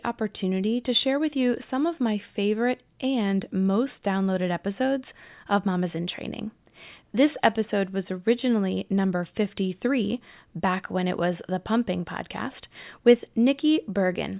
opportunity to share with you some of my favorite and most downloaded episodes of Mamas in Training. This episode was originally number 53, back when it was the Pumping Podcast, with Nikki Bergen.